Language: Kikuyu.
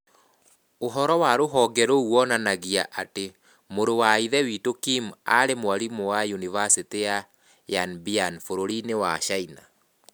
Ũhoro wa rũhonge rũu wonanagia atĩ Mũrũ wa Ithe Witũ Kim aarĩ mwarimũ wa Yunivasĩtĩ ya Yanbian bũrũri-inĩ wa China.